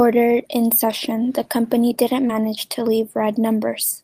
quarter in succession, the company didn't manage to leave red numbers.